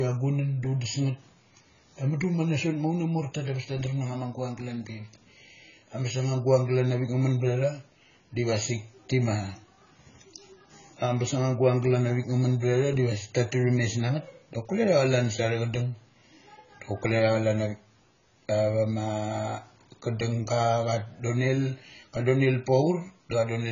ai gunanda un desngeth da mudu manast aunamosta da bes ta drem na nga ma guang glan biavik. Ambes guanga glan avik nga mun bthatha diva sa siktimma. Angebes anga ma guang galan bravik nga munbtha tha diva sik ta thum mes na ngeth dok kule tha calan sa tah chadung chok kule the calan avik. Avamo kaddung ga cha donel. Ka donel pa ur ka donel